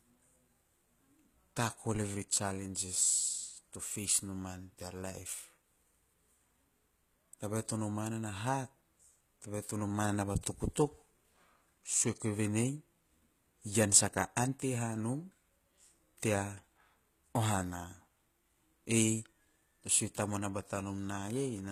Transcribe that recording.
tuckle every challenges you face in your life. Tabae to noma nana hard saka ante hanom tea oha, ei to sue tamuana. Bata nom nna iei